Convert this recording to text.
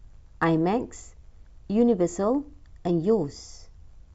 I Max Universal and Yeo's